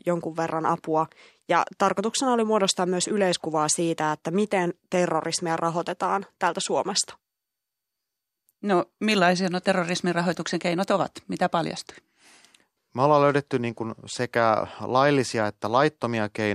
jonkun verran apua. Ja tarkoituksena oli muodostaa myös yleiskuvaa siitä, että miten terrorismia rahoitetaan täältä Suomesta. No millaisia no terrorismin rahoituksen keinot ovat? Mitä paljastui? Me ollaan löydetty niin kuin sekä laillisia että laittomia